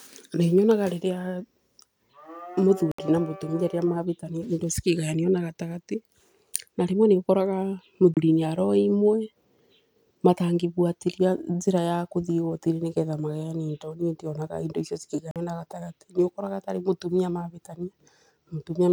Nĩ nyonaga rĩrĩa mũthuri na mũtumia mabĩtania indo cikĩgayanio na gatagatĩ na rĩmwe nĩ ũkoraga mũthuri nĩ aroya imwe matangĩbuatĩrĩra njĩra ya kũthiĩ igoti-inĩ nĩgetha magayanio indo. Niĩ ndionaga indo icio cikĩgayanio na gatagatĩ nĩ ũkoraga ta rĩu mũtumia mabĩtania, mũtumia